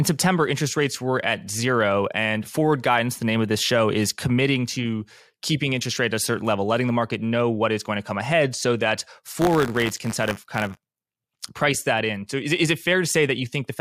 September interest rates were at zero and forward guidance the name of this show is committing to keeping interest rate at a certain level letting the market know what is going to come ahead so that forward rates can sort of kind of price that in. So is, is it fair to say that you think the